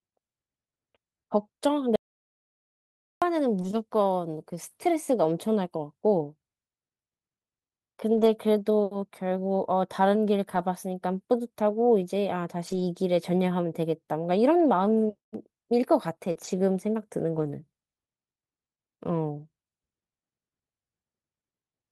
걱정, 근데 초반에는 무조건 그 스트레스가 엄청날 것 같고, 근데 그래도 결국, 어, 다른 길 가봤으니까 뿌듯하고, 이제, 아, 다시 이 길에 전향하면 되겠다. 뭔가 이런 마음일 것 같아. 지금 생각 드는 거는. 어.